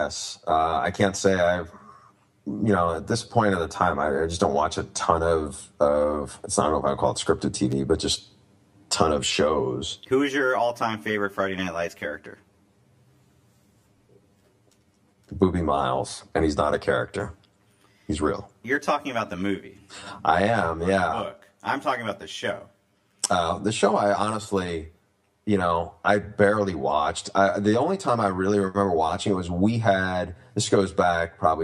Yes, uh, I can't say I've. You know, at this point in the time, I, just don't watch a ton of of. It's not, I don't know if I call it scripted TV, but just ton of shows. Who is your all time favorite Friday Night Lights character? Boobie Miles, and he's not a character. He's real. You're talking about the movie. I am, yeah. book. I'm talking about the show. Uh, the show, I honestly, you know, I barely watched. I, the only time I really remember watching it was we had, this goes back probably